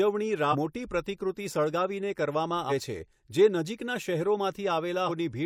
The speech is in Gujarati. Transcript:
ઉજવણી મોટી પ્રતિકૃતિ સળગાવીને કરવામાં છે, જે નજીકના શહેરોમાંથી આવેલ લોકોની